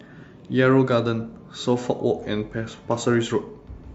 Yarrow Garden Suffolk Walk and Pasir Ris Road